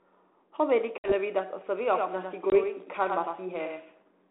how many calorie does a serving of Nasi Goreng Ikan Masin have